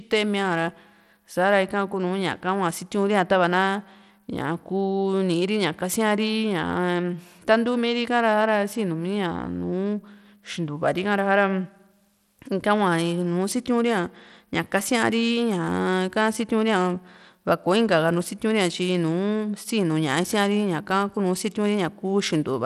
tee mía ra sa´ra ika kunu ña´ka hua sitiun ri tava na ñáa kuu niiri ña kasíari ñaa-m tantuu miiri ika ra sinumíi ña nùù xintuvari ka ra sa´ra ika kuaa nùù sitiuri´a kasíari ñaa ka sitiuri´a va kò´o inka ka nu sitiuri´a tyi nùù sinu ñaa isíari ñaka kuunu sitiuuri ña kuu xintuvari